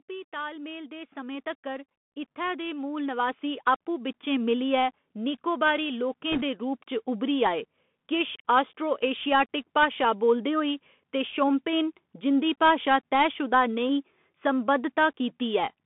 ताल मेल दे समें तक्कर, इत्थै दे मूल नवासी आपू बिच्चें मिलियै निकोबारी लोकें दे रूप च उभरी आए, किश आस्ट्रो एशियाटिक भाशा बोलदे होई, ते शोम्पेन, जिं'दी भाशा तैह्‌‌‌शुदा नेई संबद्धता कीती ऐ।